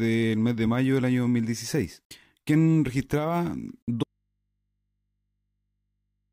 el mes de mayo del año 2016, quien registraba dos delitos